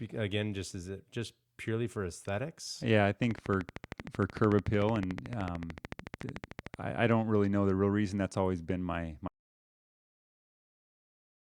be, again, just is it just purely for aesthetics? Yeah, I think for for curb appeal, and um, I, I don't really know the real reason. That's always been my my